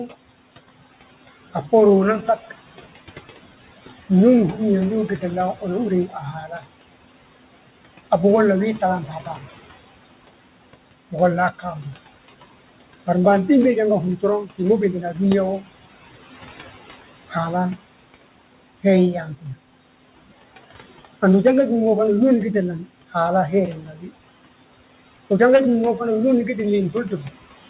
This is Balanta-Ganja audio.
a bboorin unan ŧag, winooni húrin yaa, ndu ugilina, unan wi riŋ a Haala. A bigolla wi talanŧ a bàa ma, bigolla gaa hamma, bari mbo antimbi janga, húri doroŋ bima ubintina a dúniyaa wo. Haala hee yaantina, andu ujanga gí ngi wo, fana winooni gitli nan, Haala hee hi, riŋna wi, ujanga gí ngi wo fana, winooni gitilini nŧuuldi ma,